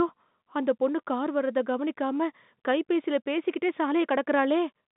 அந்த பொண்ணு கார் வர்றத கவனிக்காம, கைபேசில பேசிக்கிட்டே சாலைய கடக்கறாளே...